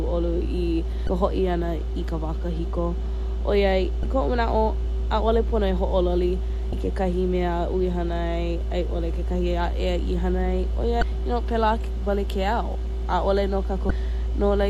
‘olu’olu i ho’i ‘ana i ka wā kāhiko ‘oiai i ko’u mana’o ‘a’ole pono e ho’ololi i kekahi mea a’u i hana ai a i ‘ole kekahi a’e i hana ai ‘oiai ‘o pēlā wale ke ‘au. ‘A’ole nō kākou no